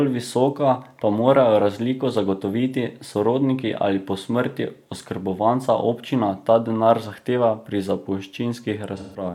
visoka, pa morajo razliko zagotoviti sorodniki ali po smrti oskrbovanca občina ta denar zahteva pri zapuščinski razpravi.